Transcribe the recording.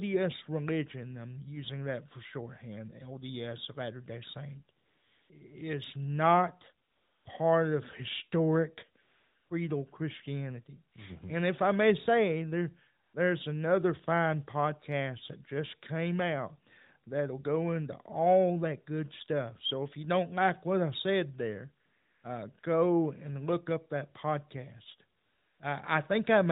LDS religion, I'm using that for shorthand, LDS, Latter day Saint, is not part of historic creedal Christianity. Mm-hmm. And if I may say, there there's another fine podcast that just came out that'll go into all that good stuff. So if you don't like what I said there, uh, go and look up that podcast. Uh, I think I